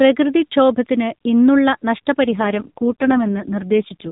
പ്രകൃതി ക്ഷോഭത്തിന് ഇന്നുള്ള നഷ്ട പരിഹാരം കൂട്ടണമെന്ന് നിർദേശിച്ചു